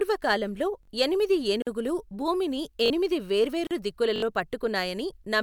పూర్వకాలంలో, ఎనిమిది ఏనుగులు భూమిని ఎనిమిది వేర్వేరు దిక్కులలో పట్టుకున్నాయని